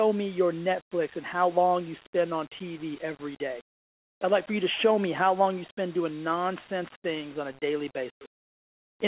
me your Netflix and how long you spend on TV every day. I'd like for you to show me how long you spend doing nonsense things on a daily basis. And